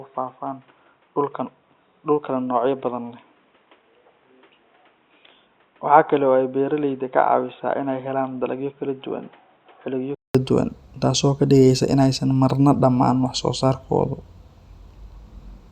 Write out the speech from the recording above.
faaftaan dhul kala noocyo badan leh. Waxa kale oo ay beeraleyda ka caawisaa inay helaan dalagyo kala duwan xilliyo kala duwan, taasoo ka dhigaysa in aysan marna dhammaan wax soo saarkoodu.